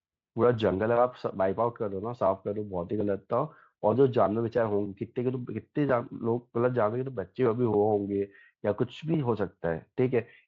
पूरा जंगल अगर आप वाइप आउट करो ना साफ करो बहुत ही गलत था और जो जानवर बेचारे होंगे कितने के तो कितने जान, लोग मतलब जानवर के तो बच्चे अभी हुए होंगे या कुछ भी हो सकता है ठीक है